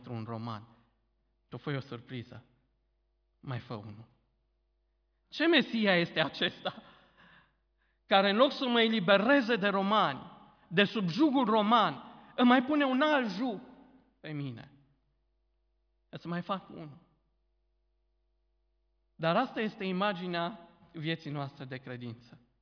un roman, tu fă o surpriză, mai fă unul. Ce Mesia este acesta care în loc să mă elibereze de romani, de subjugul roman, îmi mai pune un alt jug pe mine? Să mai fac unul. Dar asta este imaginea vieții noastre de credință.